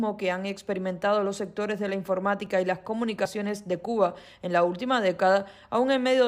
que han experimentado los sectores de la informática y las comunicaciones de Cuba en la última década, aún en medio